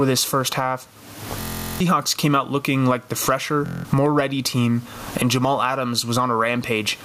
this first half, Seahawks came out looking like the fresher, more ready team, and Jamal Adams was on a rampage